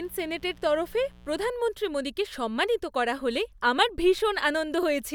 সেনেটের তরফে প্রধানমন্ত্রী মোদীকে সম্মানিত করা হলে আমার ভীষণ আনন্দ হয়েছিল।